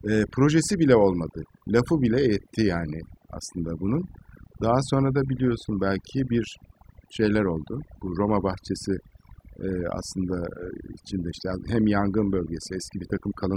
e, projesi bile olmadı. Lafı bile etti yani aslında bunun. Daha sonra da biliyorsun belki bir şeyler oldu. Bu Roma bahçesi e, aslında e, içinde işte hem yangın bölgesi eski bir takım